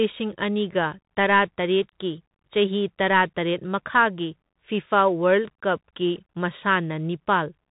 ꯂꯤꯁꯤꯡ ꯑꯅꯤꯒ ꯇꯔꯥꯇꯔꯦꯠꯀꯤ ꯆꯍꯤ ꯇꯔꯥꯇꯔꯦꯠ ꯃꯈꯥꯒꯤ ꯐꯤꯐꯥ ꯋꯥꯔꯜꯗ ꯀꯞꯀꯤ ꯃꯁꯥꯟꯅ ꯅꯤꯄꯥꯜ